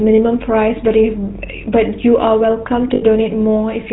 minimum price but IT but you're welcome to donate more if you